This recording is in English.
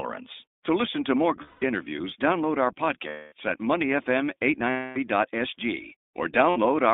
tolerance. To listen to more great interviews, download our podcasts at moneyfm893.sg or download our